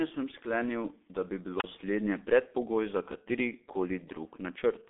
sem sklenil, da bi bilo slednje predpogoj za katerikoli drug načrt.